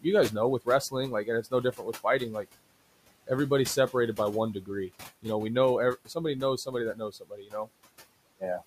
you guys know with wrestling, like, and it's no different with fighting. Like everybody's separated by one degree. You know, we know somebody knows somebody that knows somebody. You know. Yeah.